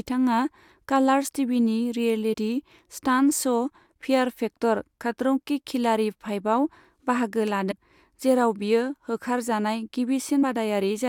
बिथांआ कालार्स टिभिनि reality stunt show fear factor Khatron' Ke Khiladi फाइभआव बाहागो लादों, जेराव बियो होखार जानाय गिबिसिन बादायारि